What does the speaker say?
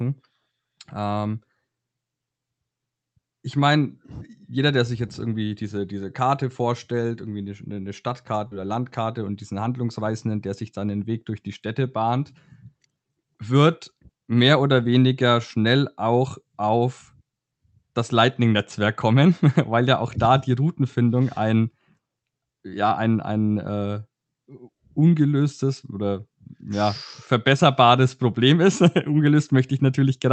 Ähm, ich meine, jeder, der sich jetzt irgendwie diese, diese Karte vorstellt, irgendwie eine, eine Stadtkarte oder Landkarte und diesen Handlungsweisenden, der sich dann den Weg durch die Städte bahnt, wird mehr oder weniger schnell auch auf das Lightning-Netzwerk kommen, weil ja auch da die Routenfindung ein, ja, ein, ein äh, ungelöstes oder ja, verbesserbares Problem ist. Ungelöst möchte ich natürlich